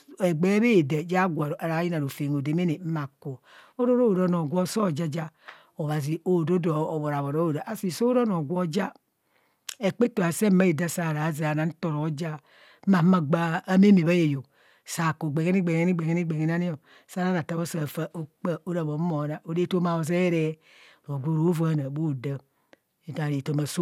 ana egbee bha da ja gwo araa yina rofem hodamana ma ku ororora onoo gwo soo jo ja obhazi ododo obhoro a bboro ara, asi soo ro anoo hekpato aasen bha ada nta ase ana nto ro ja ma huma gba amama bha eyo sa ku gbegini gbegini anio saa ra taa bho sa faa okpaa ara bhon monq, ora etoma hozere, anro gwe ro vaana bho daa etoma